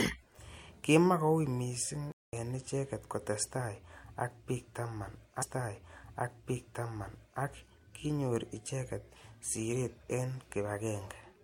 Kimakoui missing eng icheket kotestai ak bik taman ak kinyor icheket siret eng kipagenge.